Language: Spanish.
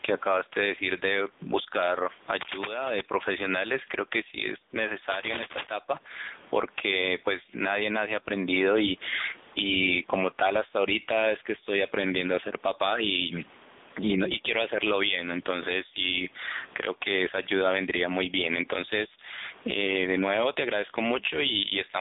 que acabaste de decir de buscar ayuda de profesionales. Creo que sí es necesario en esta etapa porque pues nadie nace aprendido y como tal, hasta ahorita es que estoy aprendiendo a ser papá y, y, no- y quiero hacerlo bien. ¿no? Entonces, sí, creo que esa ayuda vendría muy bien. Entonces, eh, de nuevo, te agradezco mucho y, y estamos